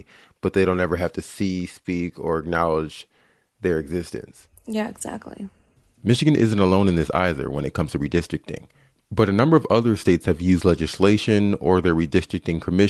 but they don't ever have to see, speak, or acknowledge their existence. Yeah, exactly. Michigan isn't alone in this either when it comes to redistricting, but a number of other states have used legislation or their redistricting commission